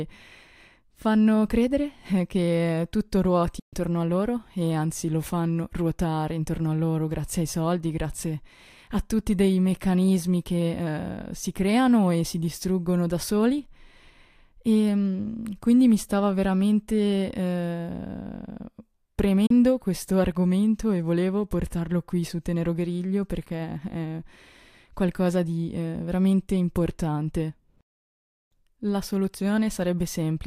fanno credere eh, che tutto ruoti intorno a loro e anzi lo fanno ruotare intorno a loro grazie ai soldi, grazie a tutti dei meccanismi che eh, si creano e si distruggono da soli e ehm, quindi mi stava veramente eh, premendo questo argomento e volevo portarlo qui su Tenero Gueriglio perché è qualcosa di eh, veramente importante. La soluzione sarebbe semplice,